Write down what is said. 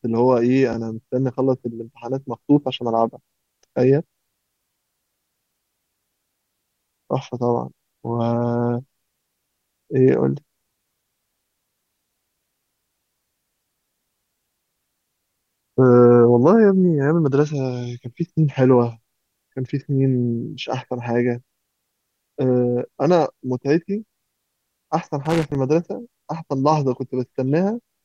اللي هو ايه انا مستني اخلص الامتحانات مخصوص عشان العبها تخيل تحفة طبعا و ايه قول أه والله يا ابني أيام المدرسة كان في سنين حلوة كان في سنين مش أحسن حاجة أه أنا متعتي أحسن حاجة في المدرسة أحسن لحظة كنت بستناها